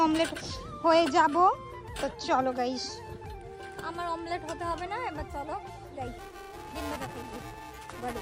omelette হয়ে যাব তো চলো গাইস আমার অমলেট হতে হবে না এবার চলো যাই ডিম ভাজা খাই গিয়ে বাড়ি